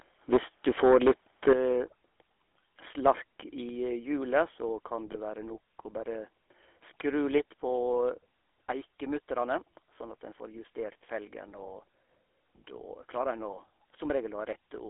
Hvis du får litt slark i hjulet, så kan det være nok å bare skru litt på eikemutterne sånn at en får justert felgen, og da klarer en å som regel å rette